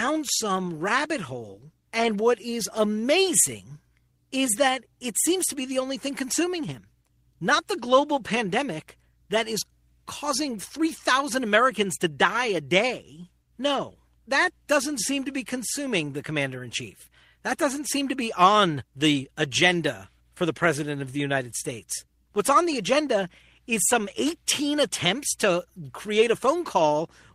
down some rabbit hole. And what is amazing is that it seems to be the only thing consuming him. Not the global pandemic that is causing 3,000 Americans to die a day. No, that doesn't seem to be consuming the commander in chief. That doesn't seem to be on the agenda for the president of the United States. What's on the agenda is some 18 attempts to create a phone call